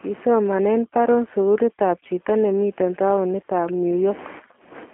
Kisomanen Baron sukuulit ab chitoo nemiten towunitab New York.